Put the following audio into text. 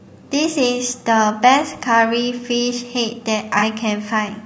this is the best curry fish head that I can find